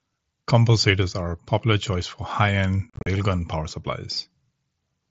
Compulsators are popular choices for high-end railgun power supplies.